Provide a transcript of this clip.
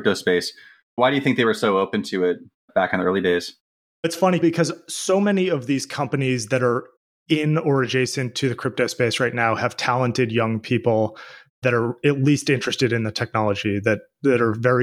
crypto space. Why do you think they were so open to it back in the early days? It's funny because so many of these companies that are in or adjacent to the crypto space right now have talented young people that are at least interested in the technology that that are very